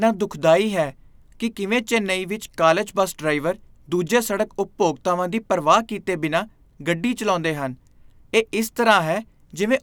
ਦੁਖਦਾਈ ਹੈ ਕਿ ਕਿਵੇਂ ਚੇਨੱਈ ਵਿੱਚ ਕਾਲਜ ਬੱਸ ਡਰਾਈਵਰ ਦੂਜੇ ਸੜਕ ਉਪਭੋਗਤਾਵਾਂ ਦੀ ਪਰਵਾਹ ਕੀਤੇ ਬਿਨਾਂ ਗੱਡੀ ਚਲਾਉਂਦੇ ਹਨ। ਇਹ ਇਸ ਤਰ੍ਹਾਂ ਹੈ ਜਿਵੇਂ